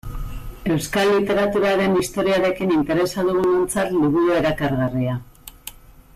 Euskal literaturaren historiarekin interesa dugunontzat liburu erakargarria.